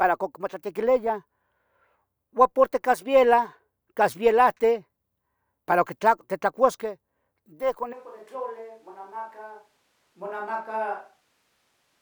para con motlatequiliyah, uon porque casvielah,. casvielahten para oquitla, titlacuasqueh, de ihcon neco de tloli. monamaca, monamaca,